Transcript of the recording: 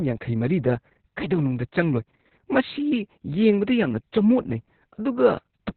꯱꯵꯴ꯗ ꯀꯩꯗꯧꯅꯨꯡꯗ ꯆꯪꯂꯣꯏ, ꯃꯁꯤ ꯌꯦꯡꯕꯗ ꯌꯥꯝꯅ ꯆꯃꯣꯠꯅꯩ ꯑꯗꯨꯒ